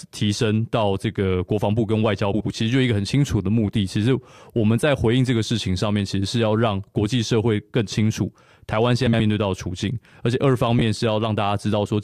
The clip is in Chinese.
提升到这个国防部跟外交部，其实就一个很清楚的目的。其实我们在回应这个事情上面，其实是要让国际社会更清楚台湾现在面对到的处境，而且二方面是要让大家知道说，